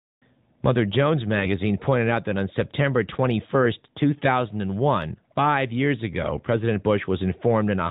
Mother Jones magazine pointed out that on September 21, 2001, five years ago, President Bush was informed in a